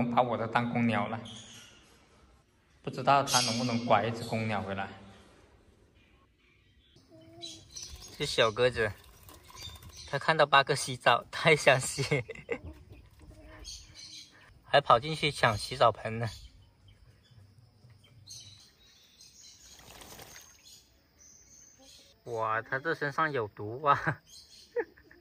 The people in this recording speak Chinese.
能把我的当公鸟了，不知道它能不能拐一只公鸟回来。这小鸽子。看到八哥洗澡，太想洗，还跑进去抢洗澡盆呢。哇，它这身上有毒啊，